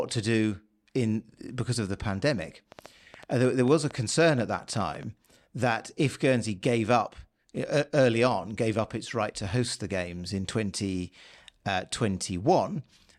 to do in because of the pandemic. Uh, there, there was a concern at that time that if Guernsey gave up early on gave up its right to host the games in 2021, uh,